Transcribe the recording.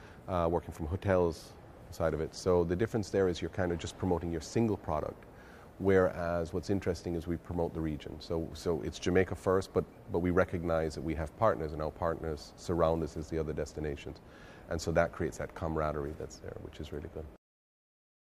uh, working from hotels side of it. So the difference there is you're kind of just promoting your single product Whereas what's interesting is we promote the region. So, so it's Jamaica first, but, but we recognize that we have partners and our partners surround us as the other destinations. And so that creates that camaraderie that's there, which is really good.